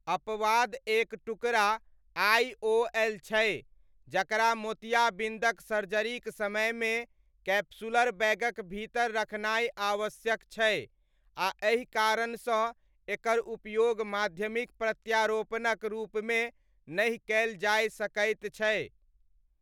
अपवाद एक टुकड़ा आइओएल छै, जकरा मोतियाबिन्दक सर्जरीक समयमे कैप्सूलर बैगक भीतर रखनाइ आवश्यक छै आ एहि कारणसँ एकर उपयोग माध्यमिक प्रत्यारोपणक रूपमे नहि कयल जाय सकैत छै।